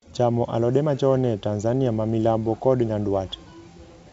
chamo alode machone tanzania ma milambo kod nyanduat